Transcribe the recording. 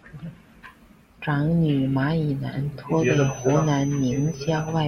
长女马以南托给湖南宁乡外